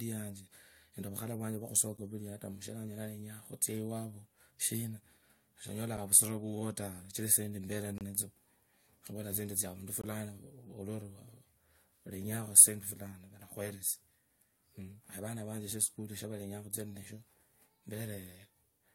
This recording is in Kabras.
yanje nende ovukhala vwanje vwakhusuko vulia atamushere onyala khuva alenyanga khutsia iwavo sonyolanga vusiro vuwo taa kuchira tsisendi, nivereninatso, empolanga tsa endi tsaavundu fulani, ovure ori olenyakho tsisendi fulani valakhwelesia. Avana vanje shesukulu sinavalenyanga khusia ninasho, embares